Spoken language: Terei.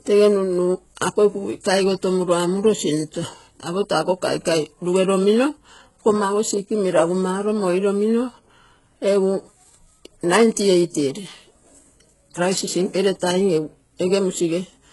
tege nunnugu akoi kugui kaigotomuro amuro sinto apoo taa ako kaikai lugero mino nkomma ogo melagu maro maromino egu ninety eight ere kraisisi nke ree taim egu ege musige